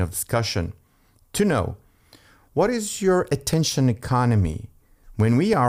of discussion. To know, what is your attention economy? When we are